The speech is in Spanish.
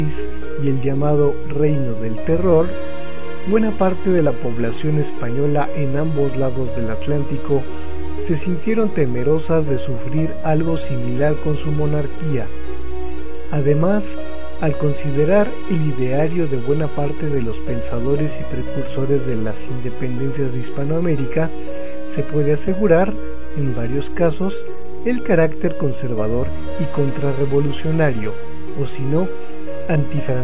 y el llamado Reino del Terror, buena parte de la población española en ambos lados del Atlántico se sintieron temerosas de sufrir algo similar con su monarquía. Además, al considerar el ideario de buena parte de los pensadores y precursores de las independencias de Hispanoamérica, se puede asegurar, en varios casos, el carácter conservador y contrarrevolucionario, o si no, antifrancés